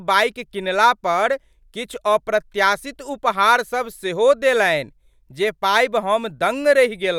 bike किनलापर किछु अप्रत्याशित उपहार सब सेहो देलनि जे पाबि हम दङ्ग रहि